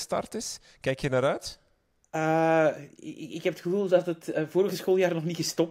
gestart is. Kijk je naar uit? Eh, ik, ik, heb het gevoel dat het eh, vorige schooljaar nog niet gestopt